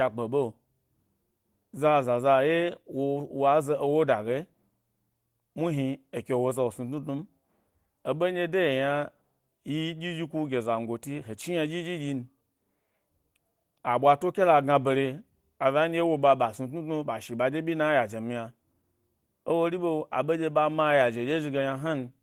shakpe. ɓe zazaye wo-wa ze ewo dage muhni eke wo eza wo snu tnu tnu m. Eɓe nɗye de ye yna yi ɗyi ɗyi ku gye zangote he chni ynaɗyi ɗyi ɗyin, a ɓwato kela gna bare, aza nɗye, e wo ɓa snutnu tnu ɓa shiɓa ɗye ɓbyina yajem yna. Ewori ɓe-aɓe nɗye ma yaje ɗye zhi ge yna hna n,